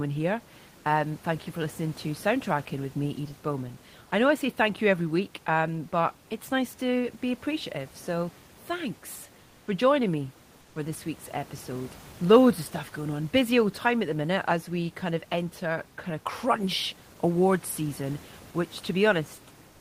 here. Um, thank you for listening to Soundtracking with me, Edith Bowman. I know I say thank you every week, um, but it's nice to be appreciative. So thanks for joining me for this week's episode. Loads of stuff going on. Busy old time at the minute as we kind of enter kind of crunch award season, which to be honest